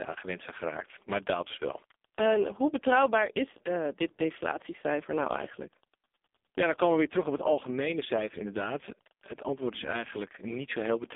aan gewend zijn geraakt. Maar het daalt dus wel. En hoe betrouwbaar is eh, dit deflatiecijfer nou eigenlijk? Ja, dan komen we weer terug op het algemene cijfer inderdaad. Het antwoord is eigenlijk niet zo heel